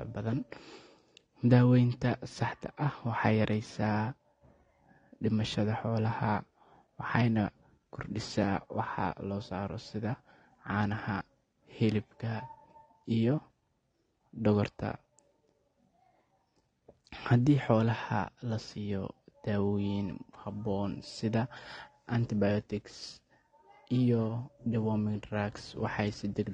ballaaran. Daawaynta saxda ah waxay yareysaa dhimashada xoolaha, waxayna kordhisaa wax soo saarka sida caanaha, hilibka, iyo dhogorta. Haddii xoolaha la siiyo daawooyin habboon sida antibiotics ama deworming drugs, waxay si degdeg